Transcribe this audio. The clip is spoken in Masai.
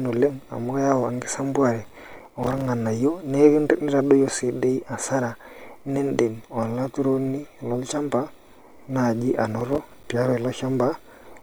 oleng amu keyau enkisampuare oo ilng`anayio neitadoyio sii dii hasara nidim olaturoni lolchamba naaji anoto tiatua ele shamba